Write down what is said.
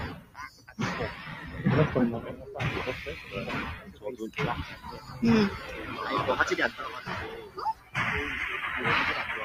거였나 봐. 저 화질이